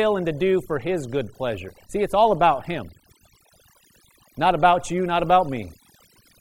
and to do for His good pleasure. See, it's all about Him, not about you, not about me.